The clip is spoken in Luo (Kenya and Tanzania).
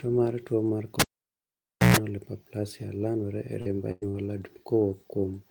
mar tuo mar adrenal hyperplasia landore e remb anyuola kowuok kuom